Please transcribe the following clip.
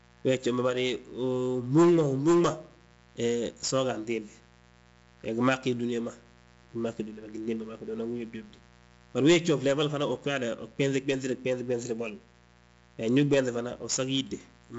Wee jjoo bari, ubúŋ ma, ubúŋ ma, hee so uga antimbi, gimaa ggí dúniyaa ma, gimaa ggí dúniyaa ma gintimbi gimaa ggí dúniyaa ma unan wi yóbdiyobdi. Bari wee jjoo flee folla fana uu ggaadi ɓenŧi ɓenŧir, ɓenŧi ɓenŧi bolla. He ndu uɓenŧ fana usagi, yíde